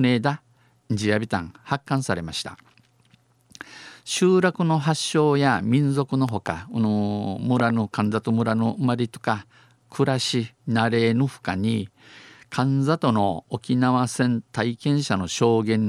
枝ジやびたん発刊されました。集落の発祥や民族のほかの村の神里村の生まれとか暮らし慣れぬふかに神里の沖縄戦体験者の証言